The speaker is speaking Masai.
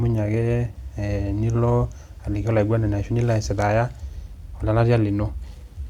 nidumunye nilo aliki olaing'uanani ashu nilo aisitaaya, olelatia lino.